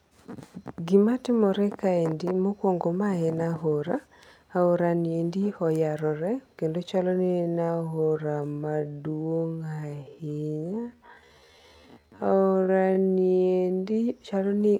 Gima timore kaendi mokwongo ma en aora. Aora ni endi oyarore kendo chalo ni en aora ma duong' ahinya. Aora ni endi chal ni